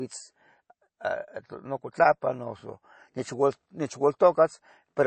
nocuitlapan noso nechualtocas, pero